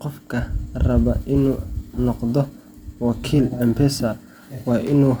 qofka raba inuu noqdo wakiil M-Pesa waa inuu